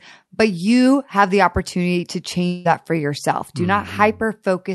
but you have the opportunity to change that for yourself. Do mm-hmm. not hyper focus